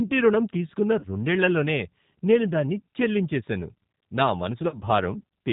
ఇంటి రుణం తీసుకున్న రెండేళ్లలోనే నేను దాన్ని చెల్లించేశాను, నా మనసులో భారం